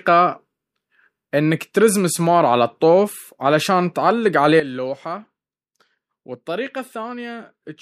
طريقة انكك ترز مسمار على الطوف علشان تعلق اللوحة والطريقة الثانية